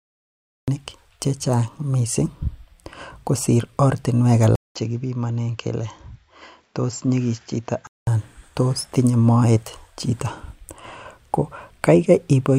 rabinik chechang missing kosir ortinuek alak chekibimanen kele tos nyikis chito ana tos tinye maet. Ko kaikai